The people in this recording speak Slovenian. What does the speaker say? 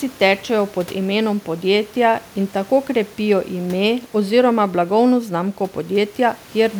tečejo pod imenom podjetja in tako krepijo ime oziroma blagovno znamko podjetja, kjer